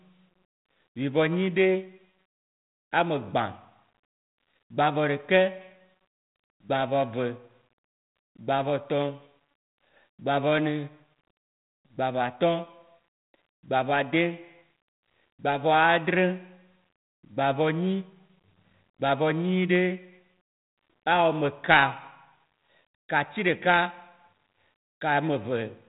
wuivɔnyiɖe, amegbã, gbãvɔɖeke, gbãvɔeve, gbãvɔetɔ̃, gbãvɔene, gbãvɔatɔ̃, gbãvɔade, gbãvɔadre, gbãvɔenyi, gbãvɔnyiɖe, awɔmeka, katiɖeka, kanueve,